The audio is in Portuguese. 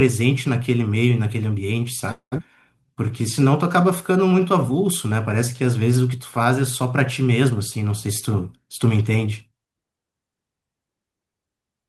presente naquele meio e naquele ambiente, sabe? Porque senão tu acaba ficando muito avulso, né? Parece que às vezes o que tu faz é só pra ti mesmo, assim, não sei se tu, se tu me entende.